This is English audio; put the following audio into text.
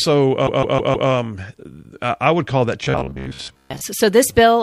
so um, I would call that child abuse. Yes. So this bill